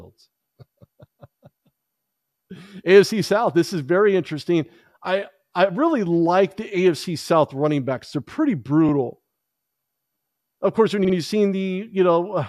Fields. AFC South. This is very interesting. I I really like the AFC South running backs. They're pretty brutal. Of course, when you've seen the you know